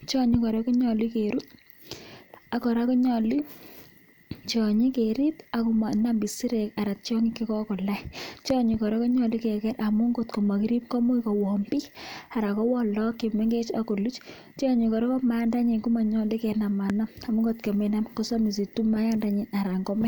Tionyi kora konyolu kerut ak kora konyolu kerib ak komanam isirek anan tiong'ik che kogonam. Tonyi kora konyolu keger amun kotko mokirib komuch kowon biik anan kowonlagok che mengech ak koluch. Tiony kora ko mayandanyin ko monyolu kenamanam amun kotkinam kosomisitu mayandanyin anan kome.